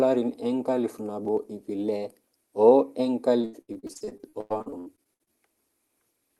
oolarin enkalifu nabo iip ile o enkalifu iip isiet oonom.